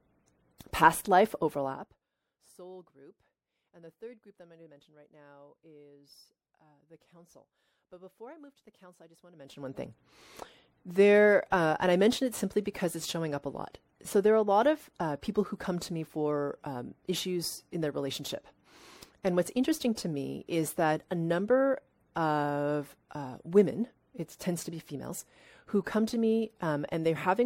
past life overlap, soul group, and the third group that I'm going to mention right now is uh, the council. But before I move to the council, I just want to mention one thing. There, uh, and I mention it simply because it's showing up a lot. So there are a lot of uh, people who come to me for um, issues in their relationship. And what's interesting to me is that a number of uh, women, it tends to be females, who come to me um, and they're having